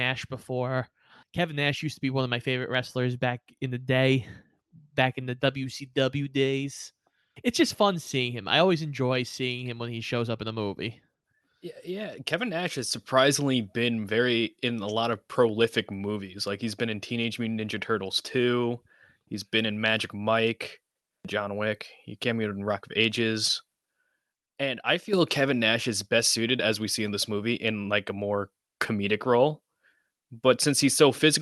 Nash before. Kevin Nash used to be one of my favorite wrestlers back in the day, back in the WCW days. It's just fun seeing him. I always enjoy seeing him when he shows up in a movie. Yeah, yeah, Kevin Nash has surprisingly been very in a lot of prolific movies. Like he's been in Teenage Mutant Ninja Turtles 2, he's been in Magic Mike, John Wick, he cameoed in Rock of Ages. And I feel Kevin Nash is best suited as we see in this movie in like a more comedic role but since he's so physically